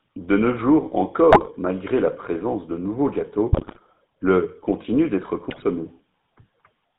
De nos jours encore, malgré la présence de nouveaux gâteaux, le continue d'être consommé.